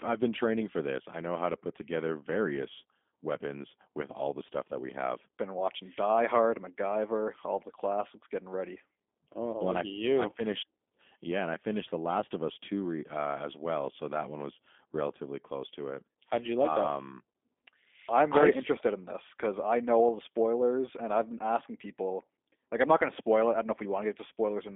I've been training for this. I know how to put together various weapons with all the stuff that we have. Been watching Die Hard, MacGyver, all the classics, getting ready. Oh, well, I, you! I finished. Yeah, and I finished The Last of Us two re, uh, as well, so that one was relatively close to it. How'd you like um, that? I'm very I, interested in this because I know all the spoilers, and I've been asking people. Like, I'm not going to spoil it. I don't know if we want to get to spoilers or